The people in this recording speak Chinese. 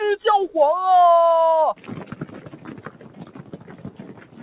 知教皇啊！